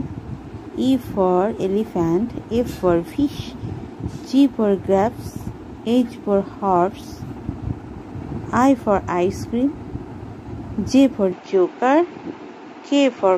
E for elephant, F for fish, G for grapes, H for horse, I for ice cream, J for joker, K for